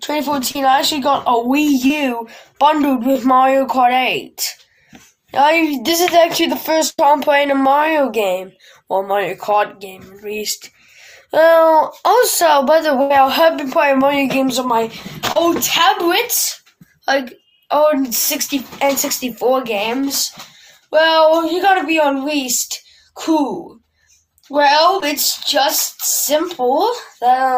2014, I actually got a Wii U bundled with Mario Kart 8. I, this is actually the first time playing a Mario game, or Mario Kart game at least. also, by the way, I have been playing Mario games on my old tablets, like old 60 and 64 games. Well, you gotta be on least cool. Well, it's just simple.